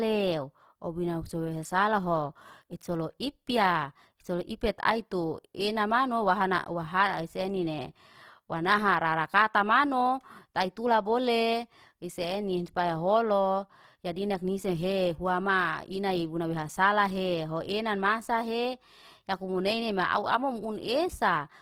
owina suluwes salaho, itsolo ipia. Itsolo ipia atai tu enamano wahana wahan esenine. Wanaha rarakartamano, taitula bolee. Wiseni supaya holo, ya dinek nisahe hua ma inay bunai wihasala he. Ho enan masa he, yakumuneine mauk amum un esa.